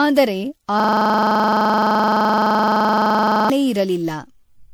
ಆದರೆ, ಆ ಇರಲಿಲ್ಲ.